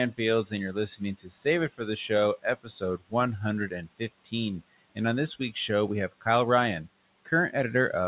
Fields, and you're listening to Save It for the Show, episode 115. And on this week's show, we have Kyle Ryan, current editor of